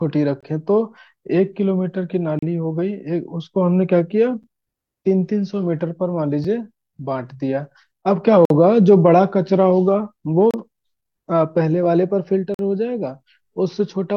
छोटी रखें तो एक किलोमीटर की नाली हो गई एक उसको हमने क्या किया तीन तीन सौ मीटर पर मान लीजिए बांट दिया अब क्या होगा जो बड़ा कचरा होगा वो आ, पहले वाले पर फिल्टर हो जाएगा उससे छोटा